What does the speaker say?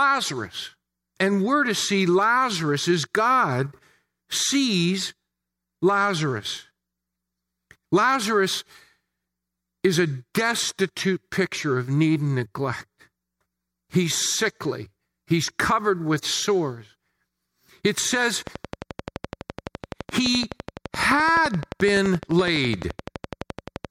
Lazarus and we're to see Lazarus as God sees Lazarus. Lazarus is a destitute picture of need and neglect. He's sickly, he's covered with sores. It says he had been laid,